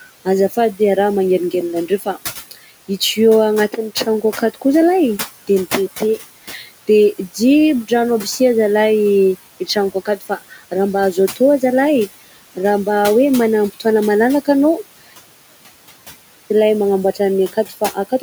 Azafady raha magnelingelina andreo fa i tuyau agnatin'ny tragnoko akato koa zalah de mitete de jibo-drano aby si ah zalahy tragnoko akato, raha mba azo atao zalahy e, raha mba hoe manam-potoagna malalaka anao de zalahy magnambotra ny akato fa akato